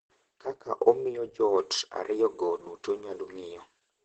Kaka omiyo joot ariyogo duto nyalo ng’iyo .